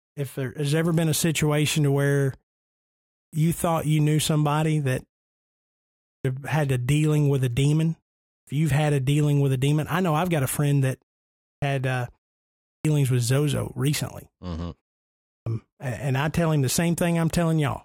if there has ever been a situation to where you thought you knew somebody that have had a dealing with a demon, if you've had a dealing with a demon, I know I've got a friend that had uh, dealings with Zozo recently, mm-hmm. um, and I tell him the same thing I'm telling y'all: